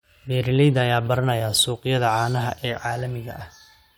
Beeralayda ayaa baranaya suuqyada caanaha ee caalamiga ah.